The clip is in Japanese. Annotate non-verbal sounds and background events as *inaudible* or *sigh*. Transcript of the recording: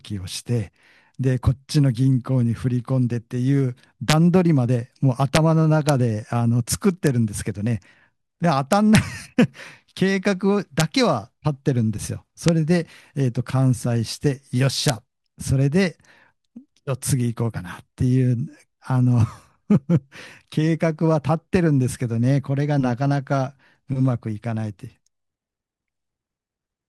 きをして、で、こっちの銀行に振り込んでっていう段取りまで、もう頭の中で、あの、作ってるんですけどね。で、当たんない *laughs* 計画をだけは立ってるんですよ。それで、えーと、完済して、よっしゃ。それで、じ次行こうかなっていう、あの *laughs* 計画は立ってるんですけどね、これがなかなかうまくいかないって。